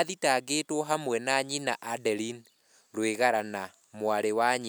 athitangĩirũo hamwe na nyina Adeline Rwigara na mwarĩ wa